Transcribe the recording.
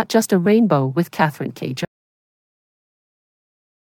Just a Rainbow with Katherine Cager.